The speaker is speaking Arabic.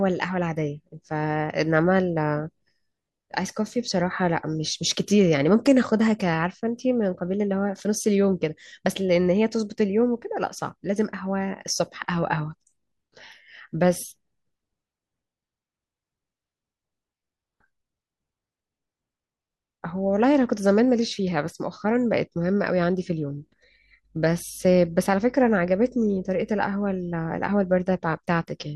القهوه العاديه فانما الايس كوفي بصراحه لا مش مش كتير يعني ممكن اخدها كعارفه انتي من قبيل اللي هو في نص اليوم كده بس لان هي تظبط اليوم وكده لا صعب لازم قهوه الصبح قهوه قهوه بس هو والله انا كنت زمان ماليش فيها بس مؤخرا بقت مهمه قوي عندي في اليوم بس بس على فكره انا عجبتني طريقه القهوه القهوه البارده بتاع- بتاعتك يعني